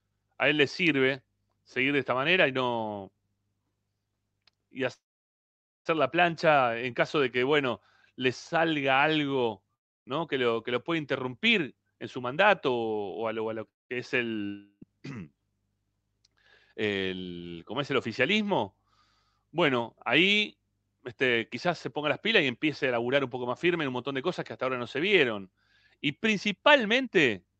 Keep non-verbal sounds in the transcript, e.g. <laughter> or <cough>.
A él le sirve seguir de esta manera y no... Y hacer la plancha en caso de que, bueno, le salga algo, ¿no? Que lo, que lo puede interrumpir en su mandato o, a, lo, a lo que es el... <clears throat> el, ¿cómo es el oficialismo? Bueno, ahí este, quizás se ponga las pilas y empiece a laburar un poco más firme en un montón de cosas que hasta ahora no se vieron. Y principalmente